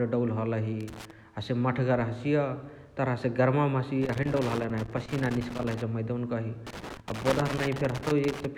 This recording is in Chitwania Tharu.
डौल हलही हसे मठगर हसिय तर हसे गर्मावमा हसे इअ हैने डौल हलही नाही पस्यान निस्कलही जमै देउनकही । अ बोदहर नहिया फेर हतउ